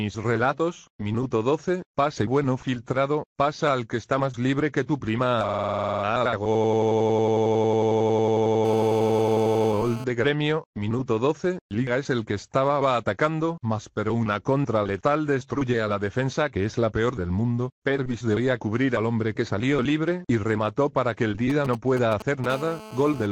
mis relatos, minuto 12, pase bueno filtrado, pasa al que está más libre que tu prima gol de gremio, minuto 12, Liga es el que estaba va atacando más pero una contra letal destruye a la defensa que es la peor del mundo, Pervis debía cubrir al hombre que salió libre y remató para que el Dida no pueda hacer nada, gol del